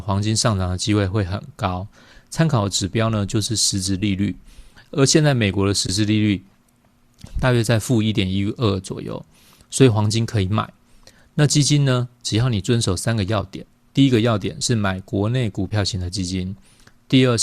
黄金上涨的机会会很高。参考指标呢就是实质利率，而现在美国的实质利率大约在负一点一二左右，所以黄金可以买。那基金呢，只要你遵守三个要点：第一个要点是买国内股票型的基金；第二